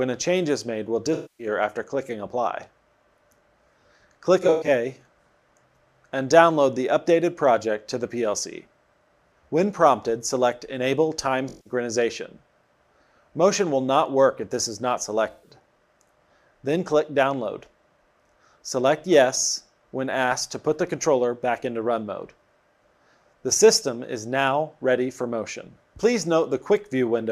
when a change is made will disappear after clicking Apply. Click OK and download the updated project to the PLC. When prompted, select Enable Time Synchronization. Motion will not work if this is not selected. Then click Download. Select Yes when asked to put the controller back into run mode. The system is now ready for motion. Please note the quick view window